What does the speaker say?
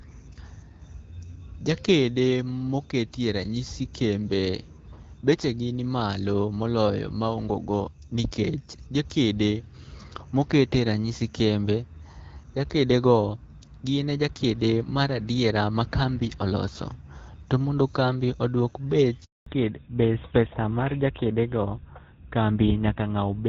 Jakede moketie ranyisi kembe bechegi ni malo moloyo ma ongo go, nikech jakede mokete ranyisi kembe, jakedego gin e jakede maradiera ma kambi oloso. To mondo kambi odwok bech jaked bes pesa mar jakedego kambi nyaka ng'aw